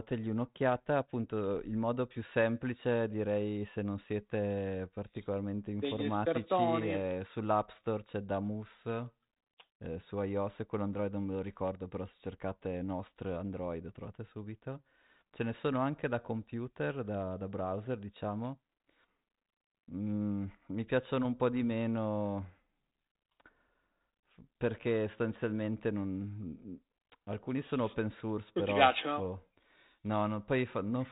dategli un'occhiata, appunto il modo più semplice direi se non siete particolarmente informatici è sull'App Store c'è Damus eh, su iOS e quello Android non me lo ricordo, però se cercate Nostr Android trovate subito. Ce ne sono anche da computer, da, da browser, diciamo. Mm, mi piacciono un po' di meno perché sostanzialmente non... alcuni sono open source, non però... Tipo... No, no, poi fa... non